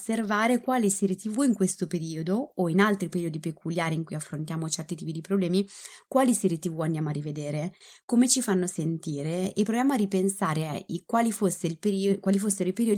osservare quali serie tv in questo periodo o in altri periodi peculiari in cui affrontiamo certi tipi di problemi, quali serie tv andiamo a rivedere, come ci fanno sentire e proviamo a ripensare ai, quali, fosse peri- quali fossero i periodi